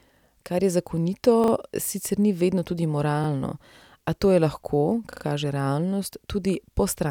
Kar je zakonito, sicer ni vedno tudi moralno, a to je lahko, kaže realnost, tudi